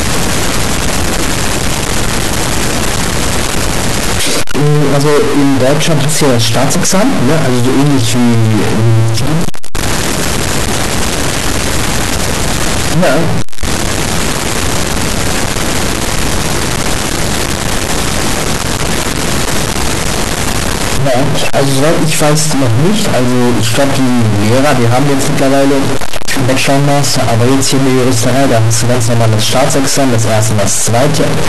Mm, Also in Deutschland hast du ja das Staatsexamen, ne? Also so ähnlich wie Medizin. Ja, ja. Also soweit ich weiß, noch nicht. Also ich glaube, die Lehrer, die haben jetzt mittlerweile einen Bachelor und Master, aber jetzt hier in der Juristerei, da hast du ganz normal das Staatsexamen, das erste und das zweite.